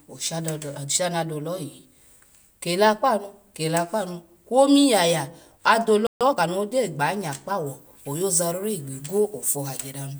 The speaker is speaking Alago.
osha na oshana doleho iyi kela kpanu kela kpanu kwomi yaya, adoleho kono gyo gbanya kpawo oyozarora igbigwo fo hagya danu.